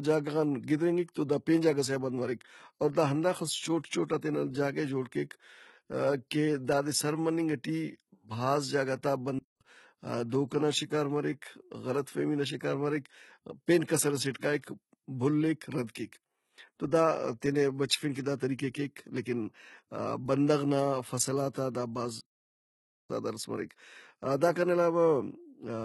جاگہ غن گِدرینگِک تو دا پین جاگہ سے آ بند مریک۔ اور دا ہنداخس چوٹ چوٹ آ تینا جاگہ ئے جوڑ کیک کہ دادے سر مننگ ئٹی بھاز جاگہ تا بندغ دھوکہ نا شکار مریک، غلط فہمی نا شکار مریک پین کسر ئسیٹ کائک، بُھلِّک رد کیک۔ تو دا تینے بچفنگ کہ دا طریقہ ئے کیک لیکن بندغ نا فصلات آ دا بھاز سہدارس مریک۔ داکان علاوہ